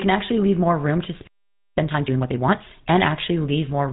can actually leave more room to spend time doing what they want and actually leave more